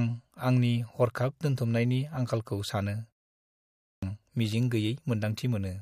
आंनि हर्खाब दोनथुमनायनि आंखालखौ सानो, मिजिं गैयै मोन्दांथि मोनो।